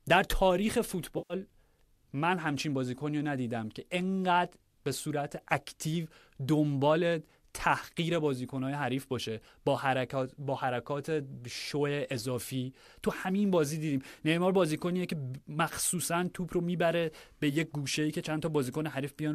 در تاریخ فوتبال من همچین بازیکنی رو ندیدم که انقدر به صورت اکتیو دنبال تحقیر های حریف باشه با حرکات با حرکات شو اضافی تو همین بازی دیدیم نیمار بازیکنیه که مخصوصا توپ رو میبره به یک گوشه ای که چند تا بازیکن حریف بیان